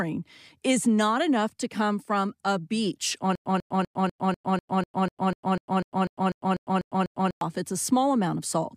chlorine is not enough to come from a beach on off. It's a small amount of salt.